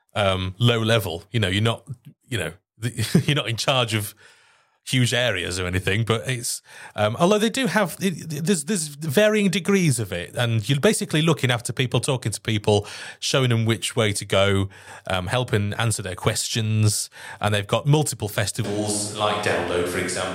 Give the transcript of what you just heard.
um, low level. You know, you're not you know you're not in charge of huge areas or anything, but it's um, although they do have it, there's there's varying degrees of it, and you're basically looking after people, talking to people, showing them which way to go, um, helping answer their questions, and they've got multiple festivals like Download, for example,